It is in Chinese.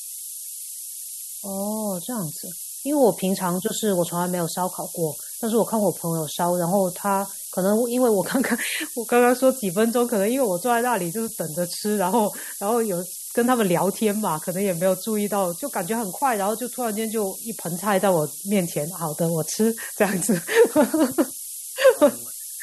哦，这样子，因为我平常就是我从来没有烧烤过，但是我看我朋友烧，然后他可能因为我刚刚 我刚刚说几分钟，可能因为我坐在那里就是等着吃，然后然后有跟他们聊天嘛，可能也没有注意到，就感觉很快，然后就突然间就一盆菜在我面前，好的，我吃这样子，